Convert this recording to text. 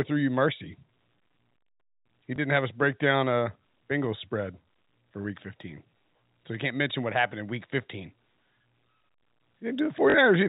threw you mercy, he didn't have us break down a Bengals spread for week 15. So he can't mention what happened in week 15. He didn't do the 49ers